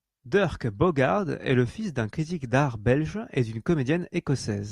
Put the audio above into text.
Dirk Bogarde est le fils d'un critique d'art belge et d'une comédienne écossaise.